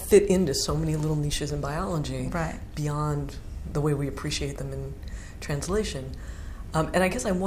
fit into so many little niches in biology right. beyond the way we appreciate them in translation. Um, and I guess I